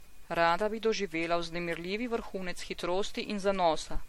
Rada bi doživela vznemirljivi vrhunec hitrosti in zanosa.